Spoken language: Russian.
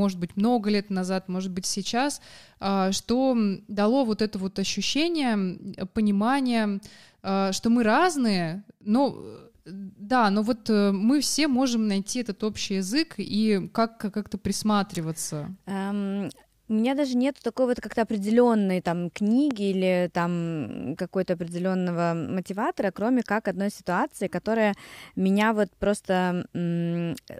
быть, много лет назад, может быть, сейчас, а, что дало вот это вот ощущение, понимание, а, что мы разные, но да, но вот э, мы все можем найти этот общий язык и как как-то присматриваться. Эм, у меня даже нет такой вот как-то определенной там книги или там какой-то определенного мотиватора, кроме как одной ситуации, которая меня вот просто у